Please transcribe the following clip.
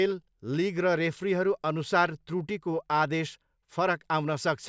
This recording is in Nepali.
लिग र रेफ्रीहरू अनुसार त्रुटिको आदेश फरक आउन सक्छ।